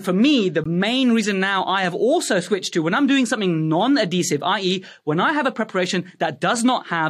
for me, the main reason now I have also switched to when I'm doing something non-adhesive, i.e. when I have a preparation that does not have